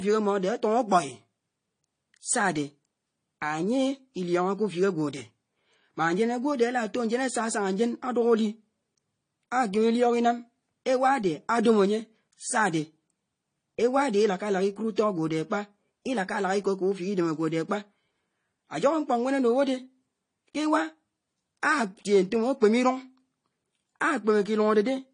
ùfók ágwòde mámá ñjén ágwòdé álátò ñjén ásásáñá ñjén ádùk àlí ákimílíók ínám éwádé ádòm ányé sádé éwádé ílákálák íkùd ùtó ágwòdé ákpá, ílákálák íkòb ùfik ídém ágwòdé ákpá, ájóhó mkpó nwén ánùhó ádé kéwa átié ñtóm ákpémé irùñ, ákpéméke itmrùñ ádédé!